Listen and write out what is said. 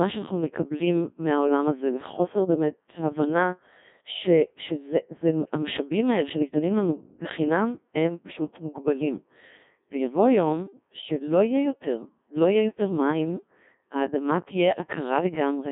שאנחנו מקבלים מהעולם הזה, וחוסר באמת הבנה ש, שזה, זה, המשאבים האלה שניתנים לנו בחינם, הם פשוט מוגבלים. ויבוא יום שלא יהיה יותר, לא יהיה יותר מים, האדמה תהיה עקרה לגמרי,